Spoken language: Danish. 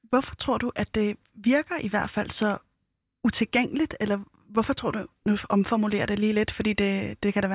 hvorfor tror du, at det virker i hvert fald så utilgængeligt, eller hvorfor tror du, nu omformulerer det lige lidt, fordi det, det kan der være